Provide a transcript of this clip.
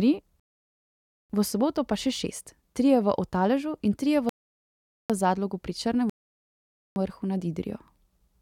Idriji, v soboto pa še šest, trije v Otaležu in trije v Zadlogu pri Črnem Vrhu nad Idrijo.